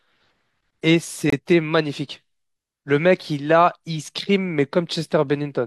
et c'était magnifique. Le mec il a il scream mais comme Chester Bennington.